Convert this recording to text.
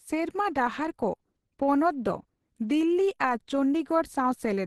ᱥᱮᱨᱢᱟ ᱰᱟᱦᱟᱨ ᱠᱚ ᱯᱚᱱᱚᱛ ᱫᱚ ᱫᱤᱞᱞᱤ ᱟᱨ ᱪᱚᱱᱰᱤᱜᱚᱲ ᱥᱟᱣ ᱥᱮᱞᱮᱫᱟᱭ